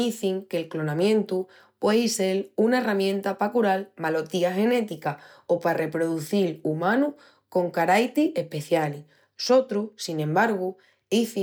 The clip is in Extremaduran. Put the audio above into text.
izin que'l clonamientu puei sel una herramienta pa cural malotías genéticas o pa reproduzil umanus con caraitis especialis. Sotrus, sin embargu, izin